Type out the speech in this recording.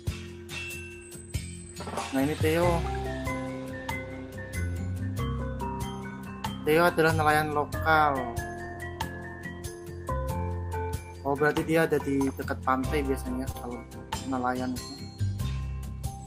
beliau adalah nelayan lokal oh berarti dia ada di dekat pantai biasanya kalau nelayan